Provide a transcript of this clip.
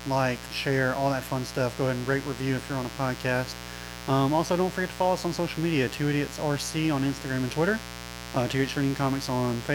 like, share, all that fun stuff. Go ahead and rate, review if you're on a podcast. Um, also, don't forget to follow us on social media 2 Idiots RC on Instagram and Twitter, uh, 2 Idiots Reading Comics on